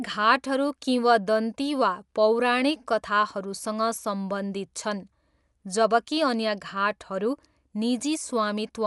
घाटहरू किंवदन्ती वा पौराणिक कथाहरूसँग सम्बन्धित छन् जबकि अन्य घाटहरू निजी स्वामित्वमा